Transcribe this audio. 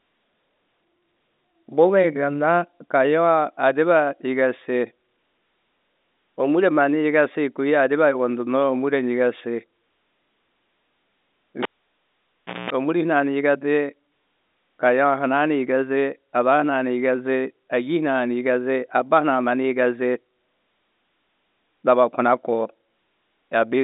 bugi-ĩ gunna kayũa-ã adiba-ã yigesi, ômure mannu yigesi kôi adiba yugondunnoó, ômure ni yigesi. ômuri hunã ni yigezi, kayũa huna ni yigezi, ada hunã ni yigezi, ayî hunã ni yigezi, abba hunã mannu yigezi, doba kuna koo yaabi